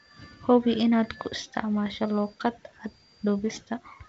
Hubi inaad ku isticmaasho luuqad cad duubista.